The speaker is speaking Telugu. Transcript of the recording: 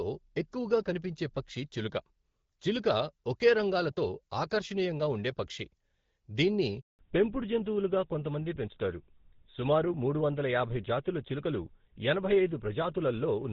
ఎక్కువగా కనిపించే పక్షి చిలుక. చిలుక ఒకే రంగాలతో ఆకర్షణీయంగా ఉండే పక్షి. దీన్ని పెంపుడు జంతువులుగా కొంతమంది పెంచుతారు. సుమారు మూడు వందల యాభై జాతుల చిలుకలు ఎనభై ఐదు ప్రజాతులల్లో